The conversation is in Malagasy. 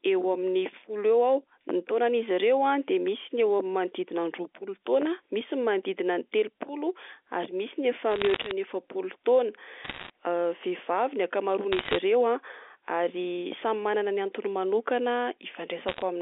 eo amin'ny folo eo aho. Ny taonan'izy ireo de misy ny eo amin'ny manodidina ny roampolo taona, misy ny manodidina telompolo ary misy ny efa mihoatra ny efampolo taona. Vehivavy ny ankamaron'izy ireo a. Ary samy manana ny antony manokana ifandraisako